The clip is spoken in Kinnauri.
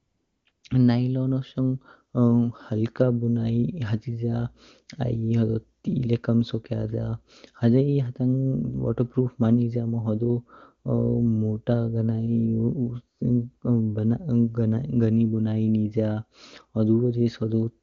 नायलोन्नो शोंग ह्लंका बुनाी हाचिज्या, आई ती लय्य कम सोख्याज्या। हजेही हाटांग वाटरप्रूफ मनीज्या मम् होदो मोटा घ्नई। घनी बनायी निज्या होदो वोहजेस होदू